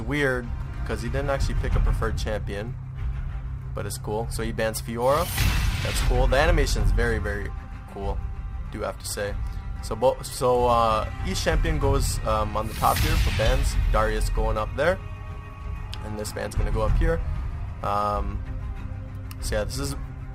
weird because he didn't actually pick a preferred champion. But it's cool. So he bans Fiora. That's cool. The animation is very, very cool. Do have to say. So so uh, each champion goes um, on the top here for bans. Darius going up there, and this band's gonna go up here. Um, so yeah, this is